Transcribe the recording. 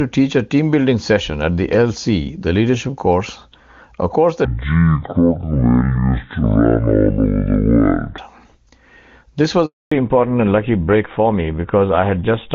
teach a team building session at the LC, the leadership course, a course that GE Crotonville used to run all over the world. This was important and lucky break for me because I had just started my consulting and training company,